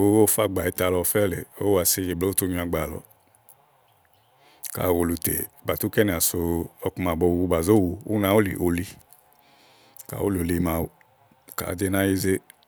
ówò òó fa gbɔ̀ɔ àyíta lɔ ɔfɛ́ lèe kayu ù wulu tè bà tú kɛnìà so ɔku màa ùú wulì uli màawu, ka àá do nàáa yize